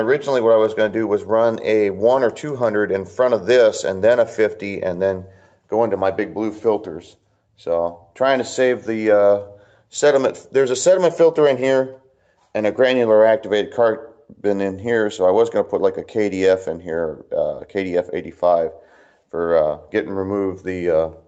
originally what I was going to do was run a 1 or 200 in front of this and then a 50 and then go into my big blue filters. So trying to save the uh, sediment. There's a sediment filter in here and a granular activated carbon in here. So I was going to put like a KDF in here, uh, KDF 85 for uh, getting remove the uh,